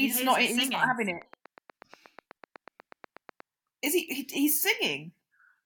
He's not. He's singing. not having it. Is he, he? He's singing.